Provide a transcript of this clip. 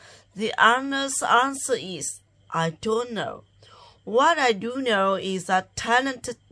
The honest answer is, I don't know. What I do know is that talent